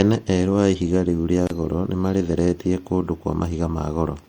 Ene erũ a ihiga rĩu rĩa goro nĩmarĩtheretie kũndũ kwa mahiga ma goro.